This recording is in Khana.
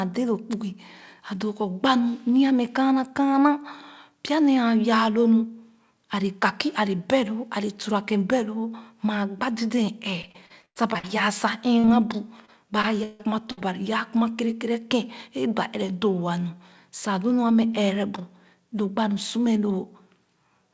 dee loo kpugi a doo kɔ gba nu nya mɛ kaana kaana pya nee a ya lo nu ale kaki ale beh loh ale turakèn behloh maa gba dèdèn eeh sa ba ya sa ɛghe bu ba aa ya kunna tɔ̃ Bani ya kuma kerekera kèn ee ba ɛrɛ doowa nu sa a lu nu a mɛ ɛrɛ bu lo gba nu su mɛ loo